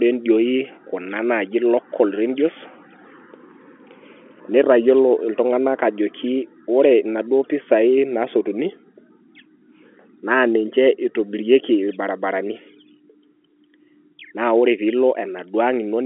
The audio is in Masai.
toorendioi kuna naaji local redios neitayiolo iltung'anak ajoki ore naduo pisai nasotuni naa ninche eitobirieki ilbarabarani. Naa ore piilo enaduo ang' ino